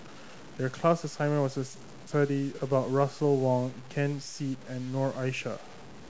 the class assignment was study about Russel Wong Ken Seet and Noor Aishah